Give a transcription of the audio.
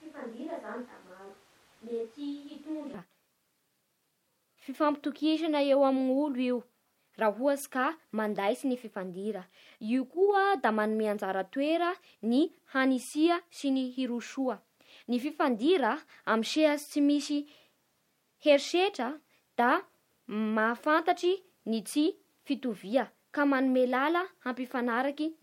fifandira zany da maro. Mety hitondra fifampitokisana eo amin'ny olo io laha ohatsy ka mandaitsy ny fifandira. Io ko da manome anjara toera ny hanitsia sy ny hirosoa. Ny fifandira amin'ny sehatry tsy misy herisetra da mahafantatsy ny tsy fitovia ka manome lala hampifanaraky